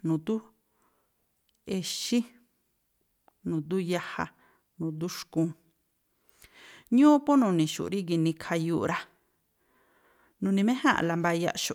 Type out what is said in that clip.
nu̱dú exí, nu̱dú yaja, nu̱dú xkuun. Ñúúꞌ phú nu̱ni̱xu̱ꞌ rí ginii khayuuꞌ rá. Nu̱ni̱ méjáa̱nꞌla mbayaꞌxu̱ꞌ,